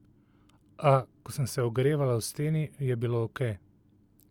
A, ko sem se ogrevala v steni, je bilo okej.